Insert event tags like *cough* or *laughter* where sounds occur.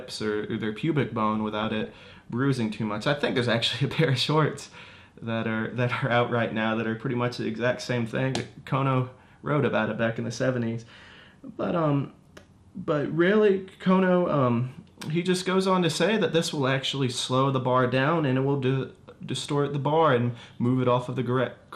or, or, their pubic bone without it bruising too much. I think there's actually a *laughs* pair of shorts that are that are out right now that are pretty much the exact same thing. Kono wrote about it back in the 70s, but um, but really Kono um, he just goes on to say that this will actually slow the bar down and it will do, distort the bar and move it off of the correct,